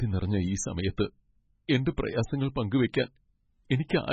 നിറഞ്ഞ ഈ സമയത്ത് എൻ്റെ പ്രയാസങ്ങൾ പങ്കുവയ്ക്കാൻ എനിക്ക്